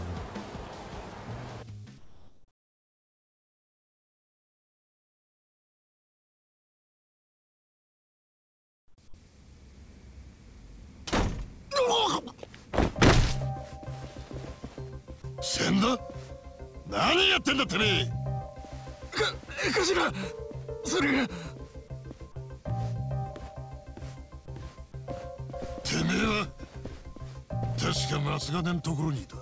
んだってねか頭それがてめえは確か松金のところにいた